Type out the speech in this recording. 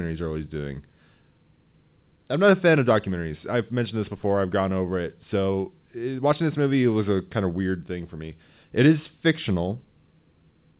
are always doing. I'm not a fan of documentaries. I've mentioned this before. I've gone over it. So it, watching this movie, it was a kind of weird thing for me. It is fictional.